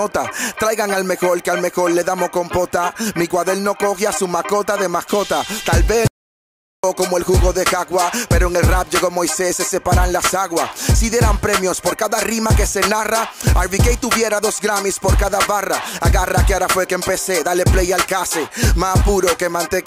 nota. Traigan al mejor que al mejor le damos compota. Mi cuaderno coge a su maco de mascota. Tal vez todo como el jugo de cagua, pero en el rap llegó Moisés, se separan las aguas. Si dieran premios por cada rima que se narra, RBK tuviera dos Grammys por cada barra. Agarra que ahora fue que empecé, dale play al case. Más puro que manteca